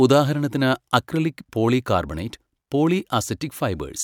ഉദാഹരണത്തിന് acrylic polycarbonate, poly acetic ഫൈബഴേസ്.